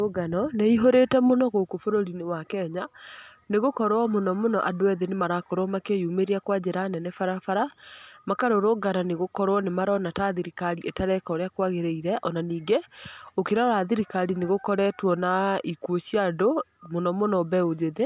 mĩrũrũngano nĩ ĩihũrĩte mũno gũkũ bũrũri-inĩ wa Kenya nĩgũkorwo mũno mũno andũ ethĩ nĩ marakorwo makĩyumĩria kwa njĩra nene barabara, makarũrũngana nĩgũkorwo nĩ marona ta thirikari ĩtareka ũrĩa kwagĩrĩire, ona ningĩ, ũkĩrora thirikari nĩ gũkoretwo na ikuũ cia andũ mũno mũno mbeũ njĩthĩ,